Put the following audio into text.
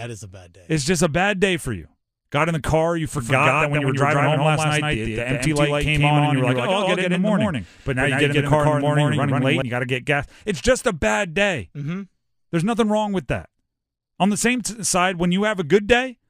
that is a bad day. It's just a bad day for you got in the car, you forgot that when you were driving home last night, the, the empty light came on and you were like, oh, I'll get it in the morning. But now you get in the car in the morning, you're running late and you got to get gas. It's just a bad day. Mm-hmm. There's nothing wrong with that. On the same t- side, when you have a good day,